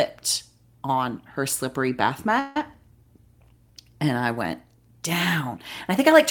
slipped on her slippery bath mat. And I went down. And I think I like